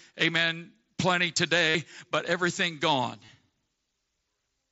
amen, plenty today, but everything gone.